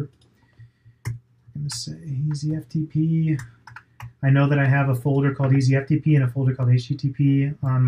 I'm going to say EasyFTP. I know that I have a folder called EasyFTP and a folder called HTTP on